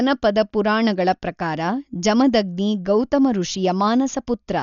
ಜನಪದ ಪುರಾಣಗಳ ಪ್ರಕಾರ ಜಮದಗ್ನಿ ಗೌತಮಋಷಿಯ ಮಾನಸಪುತ್ರ.